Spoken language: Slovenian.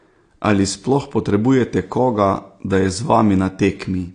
Ali sploh potrebujete koga, da je z vami na tekmi?